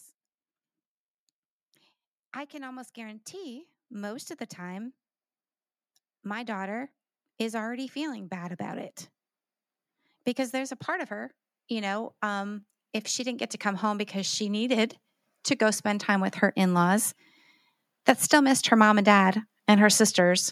I can almost guarantee most of the time my daughter is already feeling bad about it because there's a part of her, you know, um, if she didn't get to come home because she needed to go spend time with her in laws, that still missed her mom and dad and her sisters